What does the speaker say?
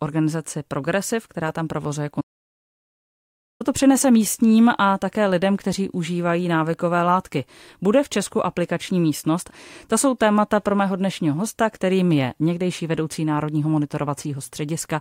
organizaci Progressive, která tam provozuje kontaktní to přinese místním a také lidem, kteří užívají návykové látky? Bude v Česku aplikační místnost? To jsou témata pro mého dnešního hosta, kterým je někdejší vedoucí Národního monitorovacího střediska